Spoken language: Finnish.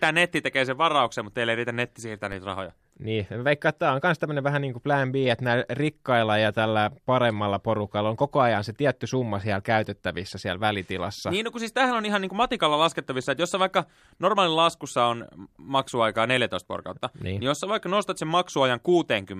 netti tekee sen varauksen, mutta teillä ei riitä netti siirtää niitä rahoja. Niin, veikkaan, että tämä on myös tämmöinen vähän niin kuin plan B, että näillä rikkailla ja tällä paremmalla porukalla on koko ajan se tietty summa siellä käytettävissä siellä välitilassa. Niin, no kun siis tämähän on ihan niin kuin matikalla laskettavissa, että jos sä vaikka normaalin laskussa on maksuaikaa 14 vuorokautta, niin. niin jos sä vaikka nostat sen maksuajan 60